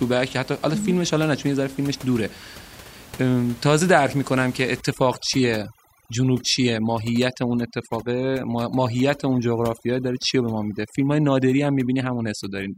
چوبک که حتی حالا فیلمش حالا نه چون یه ذره فیلمش دوره تازه درک میکنم که اتفاق چیه جنوب چیه ماهیت اون اتفاقه ماهیت اون جغرافیا داره چی به ما میده فیلم های نادری هم میبینی همون حسو دارین